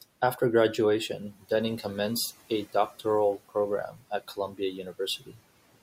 After graduation, Dunning commenced a doctoral program at Columbia University.